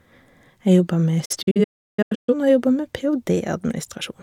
Jeg jobber med studieadministrasjon, og jeg jobber med PhD-administrasjon.